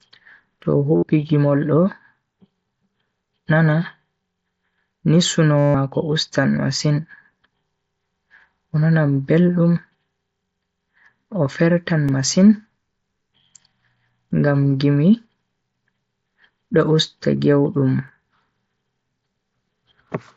to hubbi gimol do nana ni suno mako ustan masin o nanan beldum o fertan masin ngam gimi do usta gewdum.